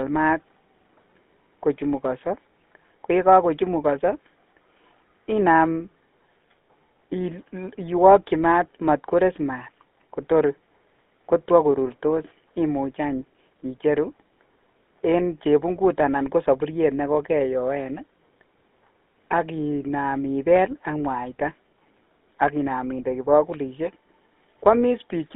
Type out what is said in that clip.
maat kochumukoso koye kokochumukoso inam ilolji maat mot kores maat kotor kotwo korurtos imuch any icheru en chebungut anan kosoburiet nekokeyoen ii ak inaam ibel ak mwaita ak inaam inde kibokulishek ak kwomis bik